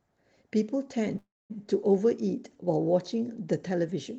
people tend to over eat while watching the television